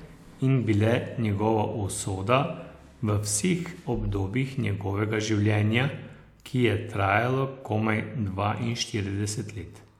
in bile njegova usoda v vseh obdobjih njegovega življenja, ki je trajalo komaj dvainštirideset let.